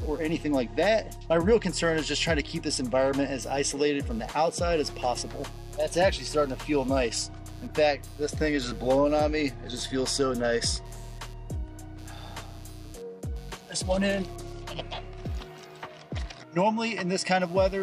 or anything like that. My real concern is just trying to keep this environment as isolated from the outside as possible. That's actually starting to feel nice. In fact, this thing is just blowing on me. It just feels so nice. This one in. Normally in this kind of weather,